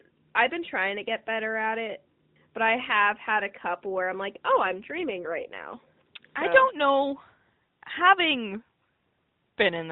I've been trying to get better at it, but I have had a couple where I'm like, oh, I'm dreaming right now. So. I don't know. Having been in